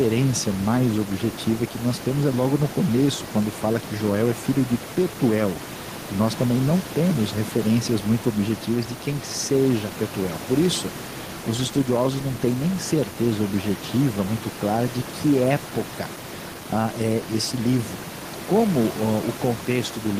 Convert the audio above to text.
referência mais objetiva que nós temos é logo no começo, quando fala que Joel é filho de Petuel. E nós também não temos referências muito objetivas de quem seja Petuel. Por isso, os estudiosos não têm nem certeza objetiva muito clara de que época ah, é esse livro. Como o contexto do